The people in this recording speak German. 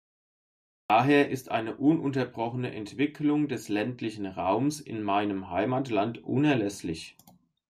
Daher ist eine ununterbrochene Entwicklung des ländlichen Raums in meinem Heimatland unerlässlich.